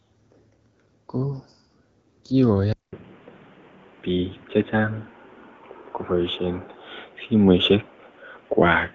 ko kikoyan piik che chang' kopaishen simoshekwak